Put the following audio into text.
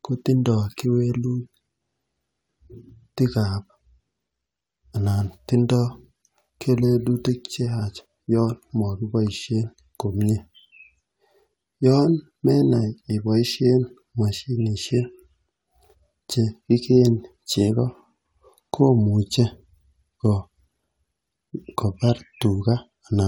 kotindo kewelutikab anan timdo kewelutik cheyach yon kokoboishen komie. Yon menai iboishen moshinishek chekiken chego komuche kobar tugaa anan